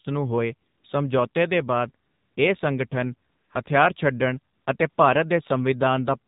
ਨੂੰ ਹੋਏ ਸਮਝੌਤੇ ਦੇ ਬਾਅਦ ਇਹ ਸੰਗਠਨ ਹਥਿਆਰ ਛੱਡਣ ਅਤੇ ਭਾਰਤ ਦੇ ਸੰਵਿਧਾਨ ਦਾ